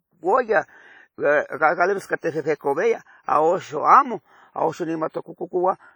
gaga cada vez cacateh devecoveya uan axun amo axan niman timococuah